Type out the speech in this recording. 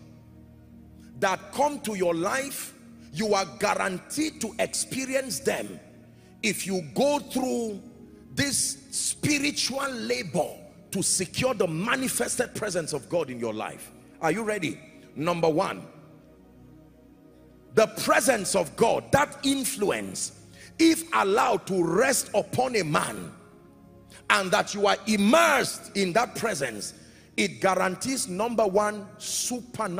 that come to your life. You are guaranteed to experience them if you go through this spiritual labor to secure the manifested presence of God in your life. Are you ready? Number one, the presence of God, that influence, if allowed to rest upon a man and that you are immersed in that presence, it guarantees number one, supernatural